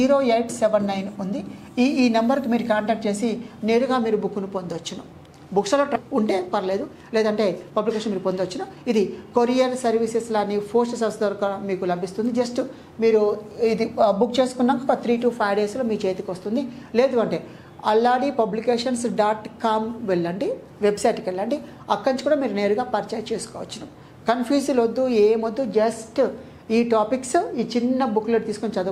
zero eight seven nine ఉంది ఈ ఈ నెంబర్కి మీరు కాంటాక్ట్ చేసి నేరుగా మీరు బుక్ను పొందొచ్చును బుక్స్లో ఉంటే పర్లేదు లేదంటే పబ్లికేషన్ మీరు పొందొచ్చిన ఇది కొరియర్ సర్వీసెస్ లాని పోస్ట్ సర్వీస్ ద్వారా మీకు లభిస్తుంది జస్ట్ మీరు ఇది బుక్ చేసుకున్నాక ఒక త్రీ టు ఫైవ్ డేస్లో మీ చేతికి వస్తుంది లేదు అంటే అల్లాడి పబ్లికేషన్స్ డాట్ కామ్ వెళ్ళండి వెబ్సైట్కి వెళ్ళండి అక్కడి నుంచి కూడా మీరు నేరుగా పర్చేజ్ చేసుకోవచ్చును కన్ఫ్యూజన్ వద్దు ఏమొద్దు జస్ట్ ఈ టాపిక్స్ ఈ చిన్న బుక్లెట్ తీసుకొని